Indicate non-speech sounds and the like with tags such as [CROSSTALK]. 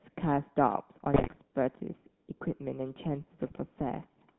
cast doubts on expertise equipment and chances of success [NOISE]